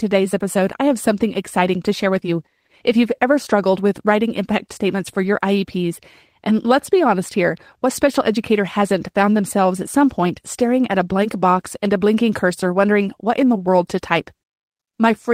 today's episode, I have something exciting to share with you. If you've ever struggled with writing impact statements for your IEPs, and let's be honest here, what special educator hasn't found themselves at some point staring at a blank box and a blinking cursor, wondering what in the world to type? My free